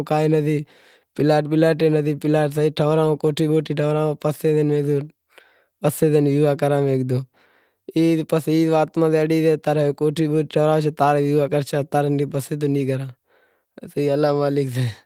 نتھی، پلاٹ بلاٹ نتھی، پلاٹ ٹھورائوں، کوٹھی بوٹھی ٹھراووں، پسے زوئیس، پسے زائے ویواہ کراواں۔ ای وات ماتھے اڑی گیو، کوٹھی بوٹھی ٹھورائیش پسے کرشاں نتاں رے نیں کراں الا مالک شے